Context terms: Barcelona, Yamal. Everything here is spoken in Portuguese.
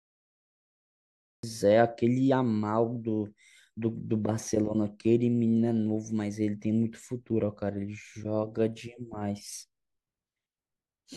Pois é, aquele Yamal do, do, do Barcelona, aquele menino é novo, mas ele tem muito futuro, ó, cara. Ele joga demais.